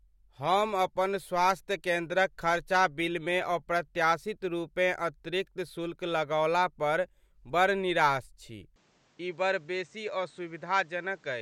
हम अपन स्वास्थ्य केन्द्रक खर्चा बिलमे अप्रत्याशित रूपेँ अतिरिक्त शुल्क लगौला पर बड़ निराश छी, ई बड़ बेसी असुविधाजनक